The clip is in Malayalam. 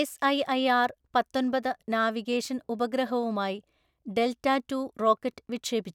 എസ് ഐഐആർ പത്തൊന്‍പത് നാവിഗേഷൻ ഉപഗ്രഹവുമായി ഡെൽറ്റ റ്റു റോക്കറ്റ് വിക്ഷേപിച്ചു.